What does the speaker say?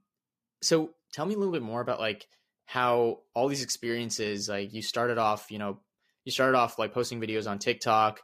so tell me a little bit more about like how all these experiences, like you started off, you know, you started off like posting videos on TikTok,